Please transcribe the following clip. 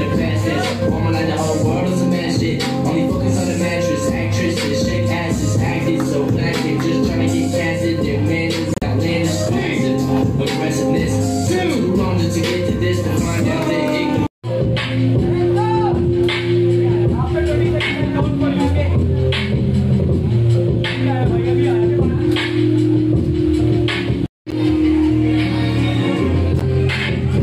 the past All my life, the whole world